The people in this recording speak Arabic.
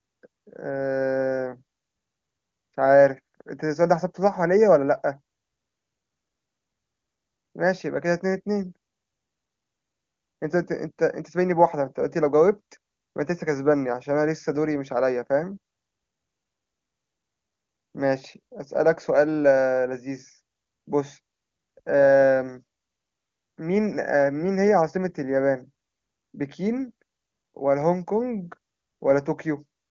آه، مش عارف انت السؤال ده حسبته صح عليا ولا لأ ماشي يبقى كده اتنين اتنين انت انت انت, انت سابقني بواحدة انت قلت لو جاوبت يبقى انت لسه كسباني عشان انا لسه دوري مش عليا فاهم ماشي اسألك سؤال آه، لذيذ بص آم، مين آه، مين هي عاصمة اليابان بكين ولا هونج كونج ولا طوكيو